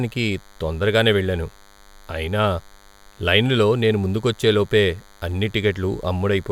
తొందరగానే వెళ్ళాను, అయినా లైనులో నేను ముందుకొచ్చేలోపే అన్ని టిక్కెట్లు అమ్ముడైపోయాయి.